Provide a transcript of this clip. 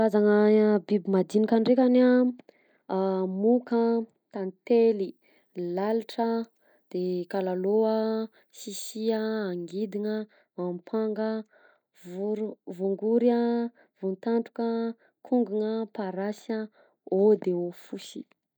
Karazana biby mandinika ndrekany a, moka ,tantely, lalitra a, de kalalao, sisia, angidigna, ampanga, voro- voangory a, voampadrika, kogogna ,parasy a, hao de hao fosy.